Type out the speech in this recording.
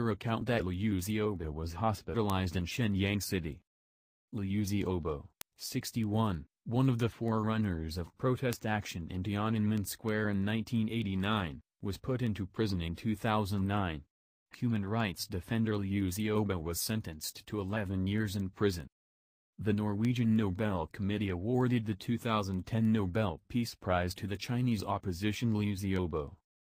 account that Liu Xiaobo was hospitalized in Shenyang City. Liu Xiaobo, 61, one of the forerunners of protest action in Tiananmen Square in 1989, was put into prison in 2009. Human rights defender Liu Xiaobo was sentenced to 11 years in prison. The Norwegian Nobel Committee awarded the 2010 Nobel Peace Prize to the Chinese opposition Liu Xiaobo.